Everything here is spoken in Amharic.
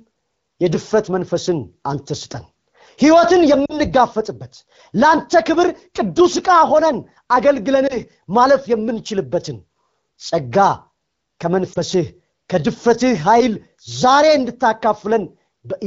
የድፍረት መንፈስን አንተ ስጠን ህይወትን የምንጋፈጥበት ለአንተ ክብር ቅዱስ ዕቃ ሆነን አገልግለንህ ማለፍ የምንችልበትን ጸጋ ከመንፈስህ ከድፍረትህ ኃይል ዛሬ እንድታካፍለን